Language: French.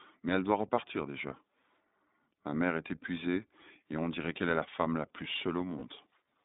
mais elle doit repartir déjà. Ma mère est épuisée et on dirait qu'elle est la femme la plus seule au monde.